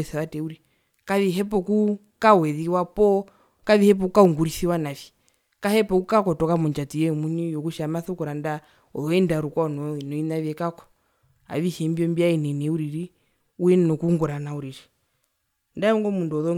vyoresevate uri kavihepa oku kaweziwa poo kavihepa okukaungurisiwa navi kahepa okukakotoka mondjatuye omuni yokutja maso kuranda ozoenda rukwao novinavye kako avihe mbio mbyaenene uriri uyenena okungura nao uriri andae ingo mundu